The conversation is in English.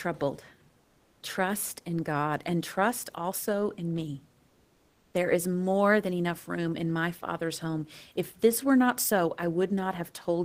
troubled. Trust in God and trust also in me. There is more than enough room in my Father's home. If this were not so, I would not have told